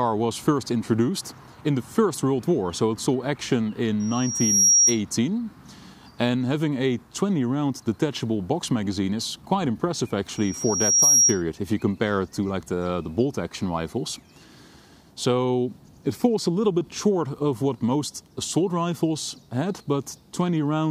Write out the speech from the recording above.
BAR was first introduced in the First World War, so it saw action in 1918. And having a 20 round detachable box magazine is quite impressive actually for that time period if you compare it to like the, the bolt action rifles. So it falls a little bit short of what most assault rifles had, but 20